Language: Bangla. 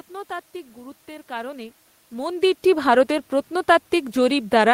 প্রত্নতাত্ত্বিক গুরুত্বের কারণে, মন্দিরটি ভারতের প্রত্নতাত্ত্বিক জরিপ দ্বারা